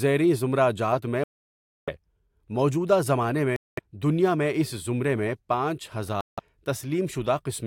زیریں زمرہ جات میں موجودہ زمانے میں دنیا میں اس زمرے میں پانچ ہزار تسلیم شدہ قسمیں